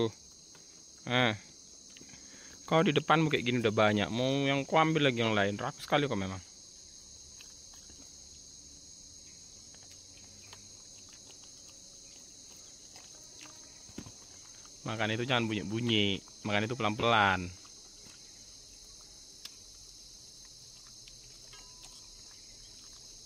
nah. Kau di depan kayak gini udah banyak. Mau yang kau ambil lagi yang lain. Rakus sekali kok memang. Makan itu jangan bunyi-bunyi. Makan itu pelan-pelan.